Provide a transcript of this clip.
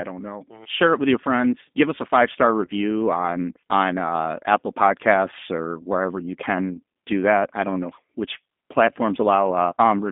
don't know. Mm-hmm. Share it with your friends. Give us a five star review on on uh, Apple Podcasts or wherever you can do that. I don't know which platforms allow uh, um,